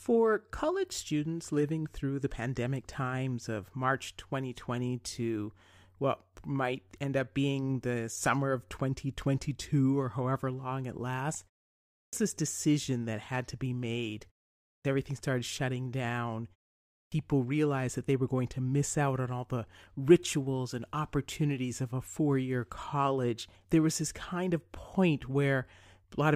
For college students living through the pandemic times of March 2020 to what might end up being the summer of 2022 or however long it lasts, was this decision that had to be made everything started shutting down people realized that they were going to miss out on all the rituals and opportunities of a four year college. There was this kind of point where a lot